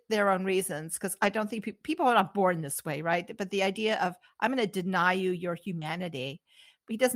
their own reasons, because I don't think pe- people are not born this way, right? But the idea of I'm going to deny you your humanity, he doesn't